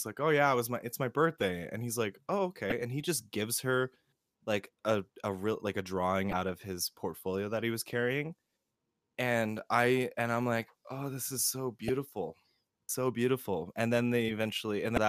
like, "Oh yeah, it was my it's my birthday," and he's like, "Oh okay," and he just gives her like a a real like a drawing out of his portfolio that he was carrying, and I and I'm like, "Oh, this is so beautiful." so beautiful and then they eventually and that